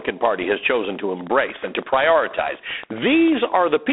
Party has chosen to embrace and to prioritize. These are the people